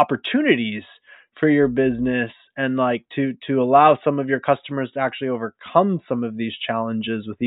opportunities for your business and like to to allow some of your customers to actually overcome some of these challenges with